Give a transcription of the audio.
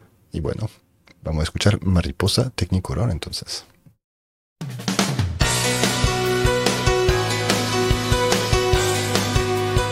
Y bueno, vamos a escuchar Mariposa Technicolor entonces.